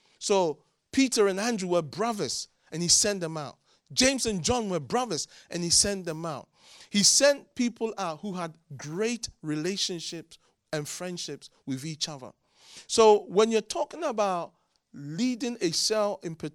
So Peter and Andrew were brothers, and he sent them out. James and John were brothers, and he sent them out. He sent people out who had great relationships and friendships with each other. So when you're talking about leading a cell in